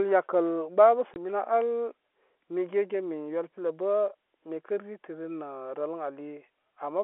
yakəl gbəbəsi minə ar migegen min yel piləbə mikə ritə rin nə rəl ən ali ama